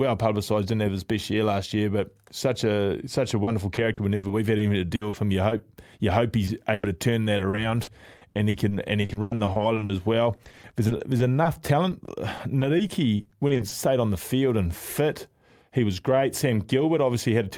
well publicised, didn't have his best year last year, but such a such a wonderful character. Whenever we've had anything to deal with him, you hope you hope he's able to turn that around, and he can and he can run the Highland as well. There's a, there's enough talent. Nareki when he stayed on the field and fit. He was great. Sam Gilbert obviously had a turn